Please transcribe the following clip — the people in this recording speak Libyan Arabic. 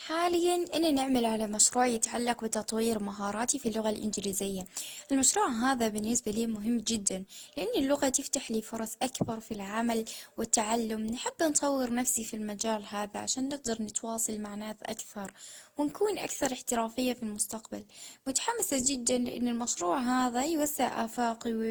اه توا نخدم على مشروع توعية صحية، متحمسة عليه هلبا نحس أنه نجدر يعني نبدل في حياة الناس ونعاونهم اه باش يعيشوا